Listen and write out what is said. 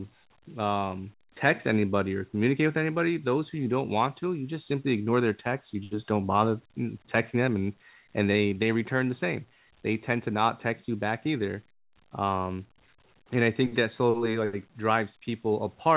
um, text anybody or communicate with anybody, those who you don't want to, you just simply ignore their text. You just don't bother texting them, and and they they return the same. They tend to not text you back either. Um, and I think that slowly like drives people apart